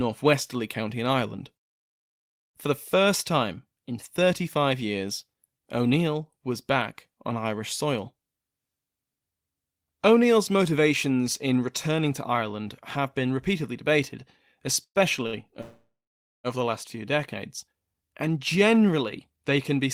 northwesterly county in Ireland. For the first time in 35 years, O'Neill was back on Irish soil. O'Neill's motivations in returning to Ireland have been repeatedly debated, especially over the last few decades, and generally they can be